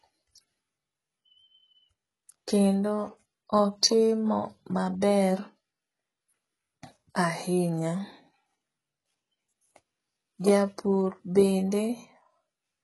kendo otimo maber ahinya japur bende